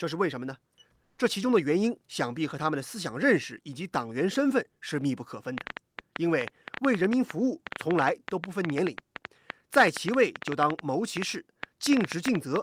这是为什么呢？这其中的原因，想必和他们的思想认识以及党员身份是密不可分的。因为为人民服务从来都不分年龄，在其位就当谋其事，尽职尽责，也